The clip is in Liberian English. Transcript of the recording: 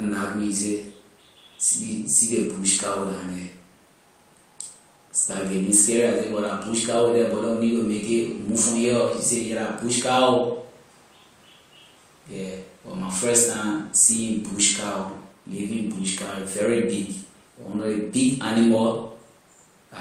knack me say see see ley bush cow down the I start getting scary I say but la bush cow the but then we need to make it move from here ho she say yes la bush cow ho yeah was my time seeing bush cow living bush cow a very big one of ley big animal la